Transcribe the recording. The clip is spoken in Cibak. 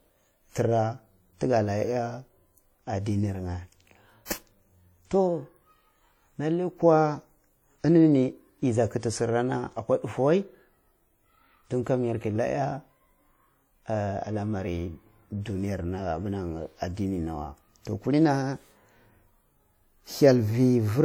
tara tuga liha iya addinir ngh to lallai kuwa enini yi dza kiti don sakarna akwa difa wae kamnyar kyi lafia iya un alamari dunyar na ah abira al amari addini nawa to kuli hani hyal vi vir